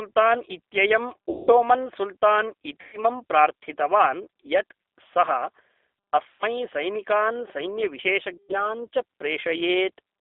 टिपुसुल्तान् इत्ययम् ओटोमन् सुल्तान् इतीमं प्रार्थितवान् यत् सः अस्मै सैनिकान् सैन्यविशेषज्ञान् च प्रेषयेत्